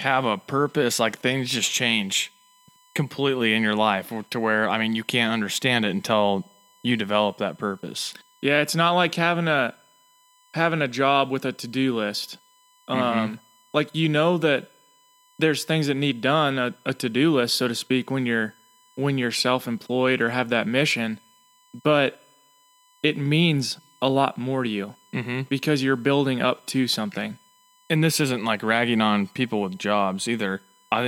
have a purpose, like things just change completely in your life to where I mean you can't understand it until you develop that purpose. Yeah, it's not like having a having a job with a to-do list. Mm-hmm. Um mm-hmm. like you know that there's things that need done, a, a to-do list so to speak when you're when you're self-employed or have that mission, but it means a lot more to you mm-hmm. because you're building up to something. And this isn't like ragging on people with jobs either. I